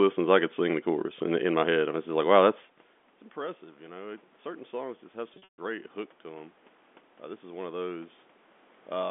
listens, I could sing the chorus in in my head. I mean, it's just like wow, that's it's impressive, you know. Certain songs just have such a great hook to them. Uh, this is one of those. Uh,